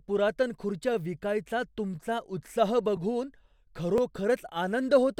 पुरातन खुर्च्या विकायचा तुमचा उत्साह बघून खरोखरच आनंद होतोय.